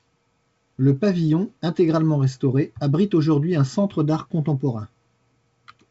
Le Pavillon, intégralement restauré, abrite aujourd'hui un centre d'art contemporain.